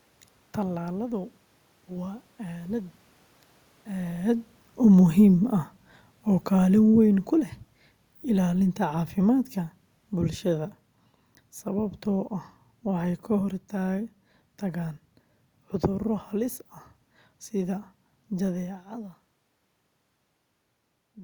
Tallaaladu waa aalad aad u muhiim ah oo kaalin weyn ku leh ilaalinta caafimaadka bulshada, sababtoo ah waxay ka hortagaan cudurro halis ah sida jadeecada,